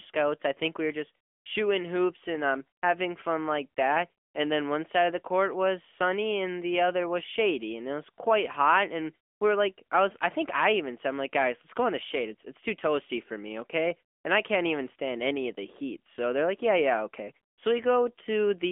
scouts. I think we were just shooting hoops and um having fun like that. And then one side of the court was sunny and the other was shady, and it was quite hot. And we were like, I was, I think I even said, I'm like, guys, let's go in the shade. It's it's too toasty for me, okay? And I can't even stand any of the heat. So they're like, yeah, yeah, okay. So we go to